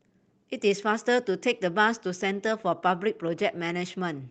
it is faster to take the bus to Centre for Public Project Management